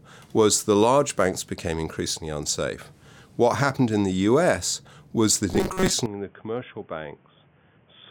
was the large banks became increasingly unsafe. What happened in the US was that increasingly the commercial banks